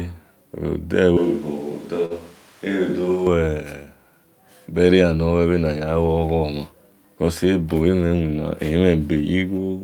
de luebo mbode elue burial mhe neya luoghomhan because ebo mhen beyigho